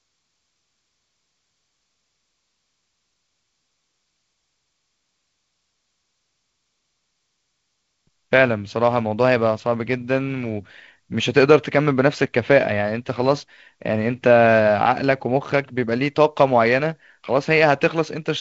فعلا بصراحة الموضوع هيبقى صعب جدا ومش هتقدر تكمل بنفس الكفاءة يعني انت خلاص يعني انت عقلك ومخك بيبقى ليه طاقة معينة خلاص هي هتخلص انت مش